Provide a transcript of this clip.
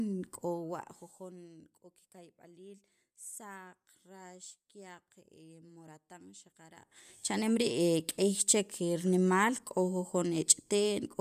k'o wa jujon k'o kika'yb'aliil, saq, rax, kyaq moratan xaqara' k'ey chek rinemaal k'o jujon ch'ite'n k'o